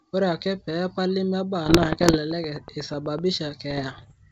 ore ake pee epali mebaa naa kelelek eisababisha keeya.